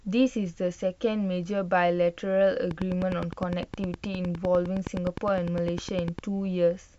this is the second major bilateral agreement on connectivity involving Singapore and Malaysia in two years